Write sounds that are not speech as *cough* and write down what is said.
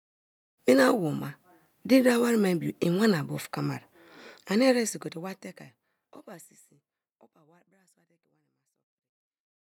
mina woma diri dawo wari be bio en wana bufakme ani eresi gote wa te kea opasisi opa *unintelligible* brasu te ke mina ma so pri